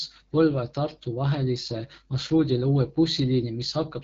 Põlva ja Tartu vahelisele marsruudile uue bussiliini, mis hakkab